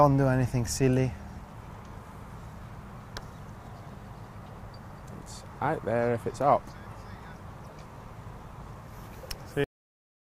do anything silly. It's out there if it's up. See, a